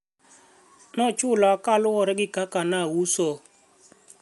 alinilipa kulingana na jinsi nilivyouza